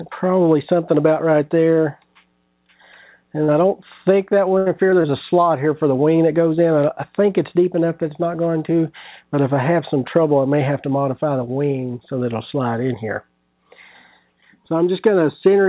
probably something about right there. And I don't think that will interfere. There's a slot here for the wing that goes in. I, I think it's deep enough that it's not going to, but if I have some trouble, I may have to modify the wing so that it'll slide in here. So I'm just going to center